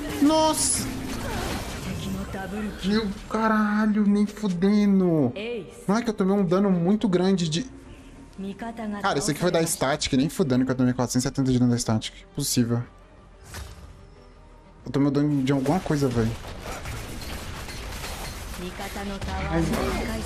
Nossa! Meu caralho, nem fudendo. Não é que eu tomei um dano muito grande de... Cara, esse aqui foi da static, nem fudendo que eu tomei 470 de dano da static. Possível. Eu tomei o dano de alguma coisa, velho. Ai,